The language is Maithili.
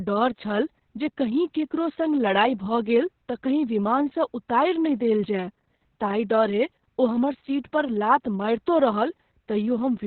डर छल जे कहीँ केकरो सङ्ग लड़ाइ भऽ गेल तँ कहीं विमानसँ उतारि ने देल जाय, ताहि डरें ओ हमर सीट पर लात मारितो रहल तैयो हम